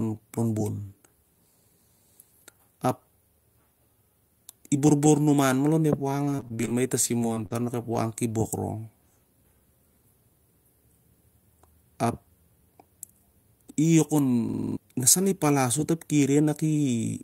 lonbon ap i borbor numan ma lon ep wok ap bel ma i tasimon tar kauak ep wak ki bok rong ap i wok kon na sa i palas ot ap i ok kon re nak